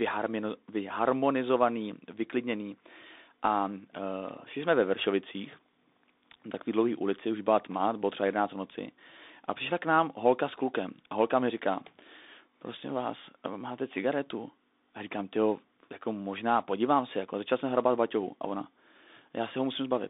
vyharmino- vyharmonizovaný, vyklidněný a uh, šli jsme ve Veršovicích takový dlouhý ulici, už byla tma, bylo třeba 11 v noci. A přišla k nám holka s klukem. A holka mi říká, prosím vás, máte cigaretu? A říkám, ty jako možná podívám se, jako začal jsem hrabat baťohu. A ona, já se ho musím zbavit.